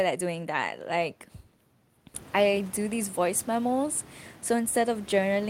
at doing that. Like, I do these voice memos. So instead of journaling,